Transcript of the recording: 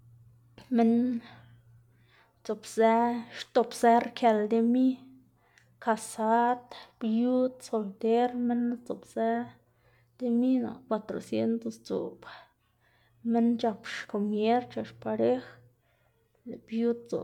Lëꞌ minn dzobzë xtopzë rkel demi, kasad, biud, solter, minn knu dzoꞌbzë demi cuatrocientos dzoꞌb minn c̲h̲ap xkomier c̲h̲ap xparej, lëꞌ biud dzoꞌb